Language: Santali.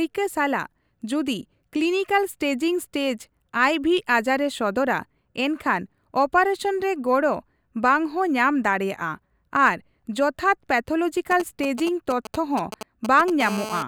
ᱫᱟᱹᱭᱠᱟᱹ ᱥᱟᱞᱟᱜ, ᱡᱩᱫᱤ ᱠᱞᱤᱱᱤᱠᱟᱞ ᱥᱴᱮᱡᱤᱝ ᱥᱴᱮᱡ ᱟᱭ ᱵᱷᱤ ᱟᱡᱟᱨᱮ ᱥᱚᱫᱚᱨᱟ, ᱮᱱᱠᱷᱟᱱ ᱚᱯᱟᱨᱮᱥᱟᱱ ᱨᱮ ᱜᱚᱲᱚ ᱵᱟᱝᱦᱚᱸ ᱧᱟᱢ ᱫᱟᱲᱮᱭᱟᱜᱼᱟ ᱟᱨ ᱡᱚᱛᱷᱟᱛ ᱯᱮᱛᱷᱚᱞᱚᱡᱤᱠᱟᱞ ᱥᱴᱮᱡᱤᱝ ᱛᱚᱛᱛᱷᱭᱚ ᱦᱚᱸ ᱵᱟᱝ ᱧᱟᱢᱚᱜᱼᱟ